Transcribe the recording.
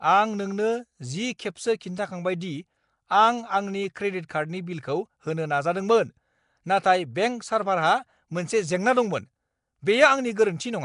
आं नोंनो जि खेबसो खिन्थाखांबाय दि आं आंनि क्रेडिट कार्डनि बिलखौ होनो नाजादोंमोन नाथाय बेंक सार्भारहा मोनसे जेंना दंमोन। बेयो आंनि गोरोनथि